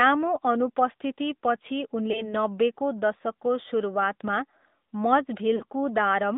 लामो अनुपस्थितिपछि उनले नब्बेको दशकको सुरुवातमा मजभिल्कुदारम,